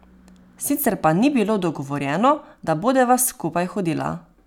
Sicer pa ni bilo dogovorjeno, da bodeva skupaj hodila.